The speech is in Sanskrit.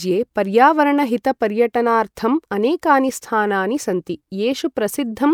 पर्यावरणहितपर्यटनार्थम् अनेकानि स्थानानि सन्ति, येषु प्रसिद्धं